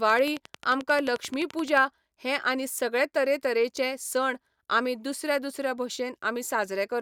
दिवाळी, आमकां लक्ष्मी पुजा हे आनी सगळे तरेतरेचे सण आमी दुसऱ्या दुसऱ्या भशेन आमी साजरे